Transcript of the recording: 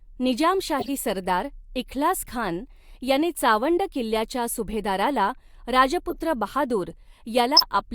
निजामशाही सरदार इख्लासखान याने चावंड किल्ल्याच्या सुभेदाराला राजपुत्र बहादूर याला आपल्या